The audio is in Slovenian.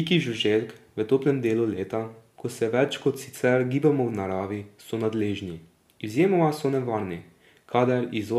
Piki žuželk v toplem delu leta, ko se več kot sicer gibamo v naravi, so nadležni, izjemoma so nevarni, kadar